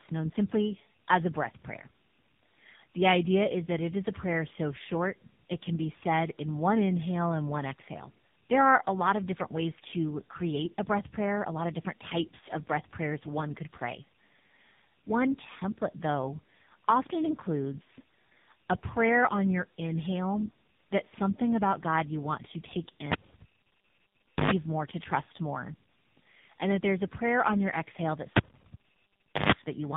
known simply as a breath prayer. The idea is that it is a prayer so short it can be said in one inhale and one exhale. There are a lot of different ways to create a breath prayer, a lot of different types of breath prayers one could pray. One template, though, often includes a prayer on your inhale that's something about God you want to take in, believe more, to trust more and that there's a prayer on your exhale that that you want